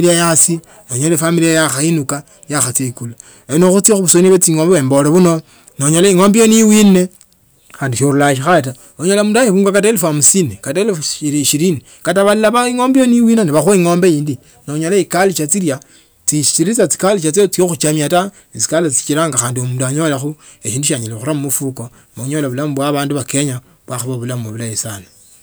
yeasi no onyola efamilia yakhainuka yakhuichia ikalu nochia mubweni mwa ching'ombe bwa bola buno nonyola ing'ombe niba niwine khandi sonulanga eshichaya taa onyola mundu aningwa kata shilingi elfu hamsini kata elfu ishirini kata balala eng'ombe iyo newine nabakhuwa eng'ombe indi nonyala chiculture chicha sichili saa echiculture chia khuchenya echiculture chikila khandi omundu anyolakho shindu shia anyala khuna mmufuko nonyola bulamu bwa bandu bakenya bwakhaba bulamu bulayi sana